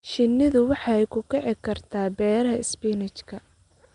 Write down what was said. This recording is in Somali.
Shinnidu waxay ku kici kartaa beeraha isbinaajka.